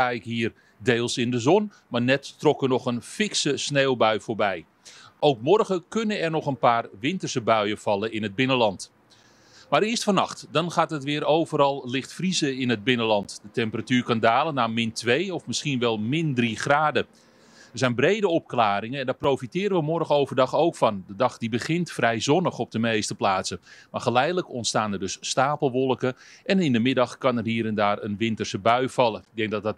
ik hier deels in de zon, maar net trok er nog een fikse sneeuwbui voorbij. Ook morgen kunnen er nog een paar winterse buien vallen in het binnenland. Maar eerst vannacht, dan gaat het weer overal licht vriezen in het binnenland. De temperatuur kan dalen naar min 2 of misschien wel min 3 graden. Er zijn brede opklaringen en daar profiteren we morgen overdag ook van. De dag die begint vrij zonnig op de meeste plaatsen. Maar geleidelijk ontstaan er dus stapelwolken en in de middag kan er hier en daar een winterse bui vallen. Ik denk dat dat